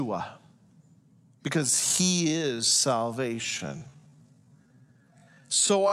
because He is salvation. So